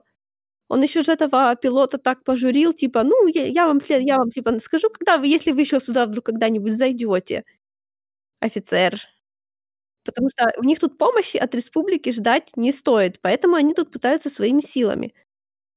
Он еще же этого пилота так пожурил, типа, ну, я, я вам след, я вам типа скажу, когда вы, если вы еще сюда вдруг когда-нибудь зайдете, офицер. Потому что у них тут помощи от республики ждать не стоит, поэтому они тут пытаются своими силами.